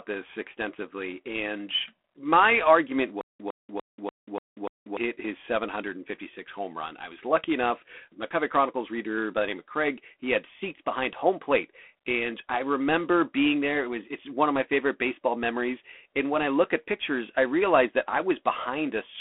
this extensively, and my argument hit his 756 home run. I was lucky enough, McCovey Chronicles reader by the name of Craig, he had seats behind home plate. And I remember being there. It was it's one of my favorite baseball memories. And when I look at pictures, I realize that I was behind a